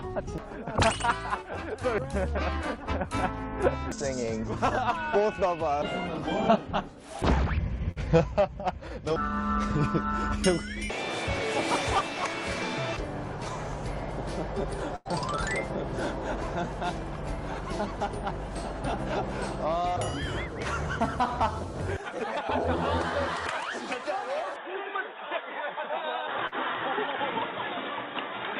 Singing, both of us. 너 아.